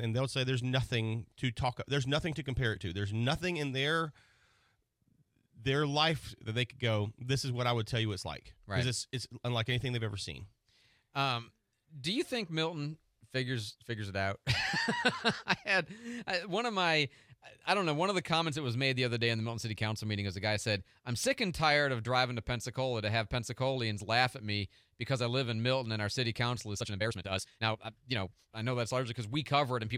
and they'll say there's nothing to talk. There's nothing to compare it to. There's nothing in their their life that they could go. This is what I would tell you it's like. Right. It's it's unlike anything they've ever seen. Um, do you think Milton figures figures it out. I had I, one of my I don't know. One of the comments that was made the other day in the Milton City Council meeting was a guy said, "I'm sick and tired of driving to Pensacola to have Pensacolians laugh at me because I live in Milton and our city council is such an embarrassment to us." Now, I, you know, I know that's largely because we cover it and